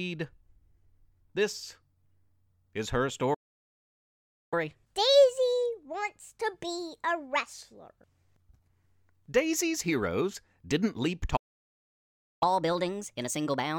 This is her story. Daisy wants to be a wrestler. Daisy's heroes didn't leap tall buildings in a single bound.